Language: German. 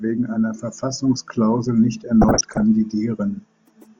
wegen einer Verfassungsklausel nicht erneut kandidieren.